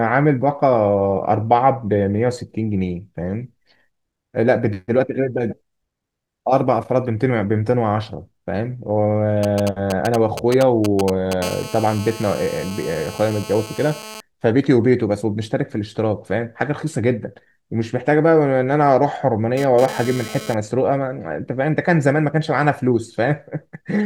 انا عامل باقه اربعه ب 160 جنيه فاهم لا بت- دلوقتي غير ده اربع افراد ب 200 ب 210 فاهم وانا واخويا وطبعا بيتنا ب- اخويا متجوز وكده فبيتي وبيته بس وبنشترك في الاشتراك فاهم حاجه رخيصه جدا ومش محتاجه بقى ان انا اروح حرمانيه واروح اجيب من حته مسروقه ما... انت فاهم ده كان زمان ما كانش معانا فلوس فاهم